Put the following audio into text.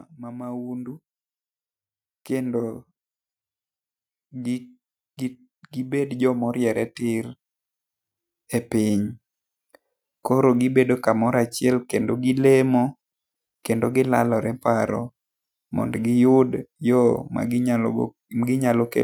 maundu kendo gi bed jo ma orieere tir e piny. Koro gi bedo ku moro achiel kendo gi lemo kendo gi lalore paro mondo gi yud yo ma gi nyalo go gi nyalo